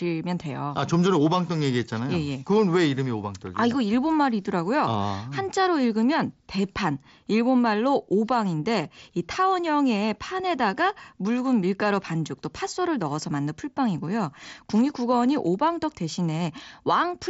보시면. 보면 돼요. 아, 좀 전에 오방떡 얘기했잖아요. 예, 예. 그건 왜 이름이 오방떡이에요? 아, 이거 일본 말이더라고요. 아. 한자로 읽으면 대판, 일본 말로 오방인데 이 타원형의 판에다가 묽은 밀가루 반죽 또 팥소를 넣어서 만든 풀빵이고요. 국립국어원이 오방떡 대신에 왕풀빵